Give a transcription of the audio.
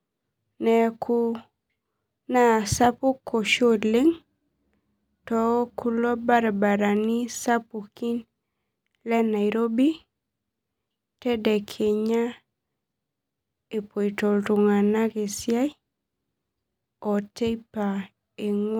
na sapuk oshi oleng tekulo baribarani le nairobi tedekenya epuoito ltunganak eisai oteipa ingua